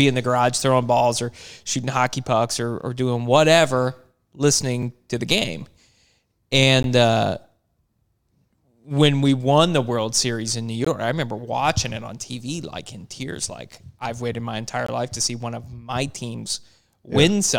be in the garage throwing balls or shooting hockey pucks or, or doing whatever, listening to the game. And uh, when we won the World Series in New York, I remember watching it on TV like in tears, like I've waited my entire life to see one of my teams win yeah.